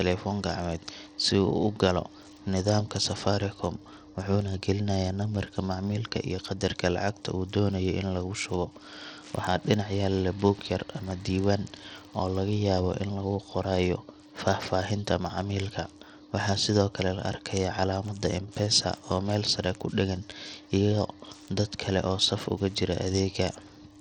taleefan gacmeed si uu u galo nidaamka Safaricom, wuxuuna gelinayaa lambarka macmiilka iyo qadarka lacagta uu doonayo in lagu shubo. Waxaa dhinac yaalla buug yar ama diiwaan, oo laga yaabo in lagu qorayo faahfaahinta macaamilka. Waxaa sidoo kale la arkayaa calaamadda M-Pesa oo meel sare ku dheggan, iyo dad kale oo saf ugu jira adeegga.